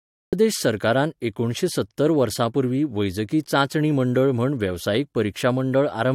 मध्य प्रदेश सरकारान एकुणशे सत्तर वर्सा पूर्व वैजकी चांचणी मंडळ म्हण वेवसायीक परिक्षा मंडळ आरंभ